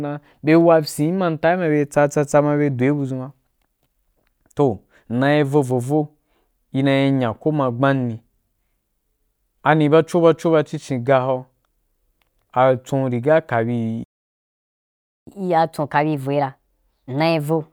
dan bye wa fyīn gi manta’i ma bye tsatsa ma bye du be buʒun ba, toh ina yi vo vo vo ina yi nya ko mayi gban ni ani bacho bacho howa ba ci cin ga howa a tsun ri ga ka bi ī ya a tsum ka bi voī ya i na yi vo